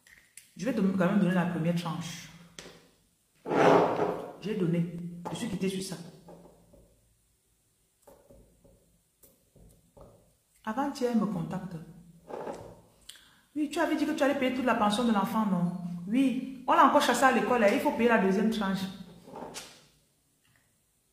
Je vais quand même donner la première tranche. J'ai donné. Je suis quitté sur ça. Avant-hier, elle me contacte. Oui, tu avais dit que tu allais payer toute la pension de l'enfant, non Oui. On l'a encore chassé à l'école, il faut payer la deuxième tranche.